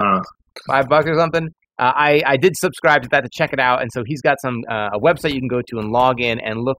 bucks uh, five bucks or something. Uh, I I did subscribe to that to check it out, and so he's got some uh, a website you can go to and log in and look